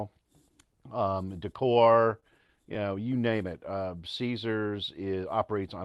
um, decor, you know, you name it. Uh, Caesars is, operates on